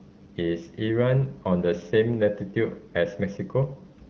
is Iran on the same latitude as Mexico